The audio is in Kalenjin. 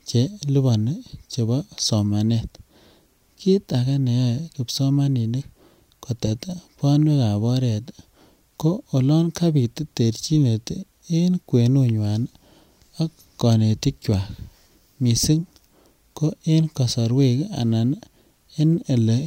cheluboni chebo somanet kit age neyo kipsomaninik kotet bonwek ab oret ko oloon kabit terchinet en kwenunywan ak kanetikwak miisik ko en kosorwek anan en ole